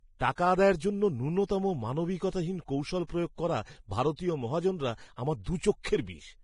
টাকা আদায়ের জন্য ন্যূনতম মানবিকতাহীন কৌশল প্রয়োগ করা ভারতীয় মহাজনরা আমার দু'চক্ষের বিষ।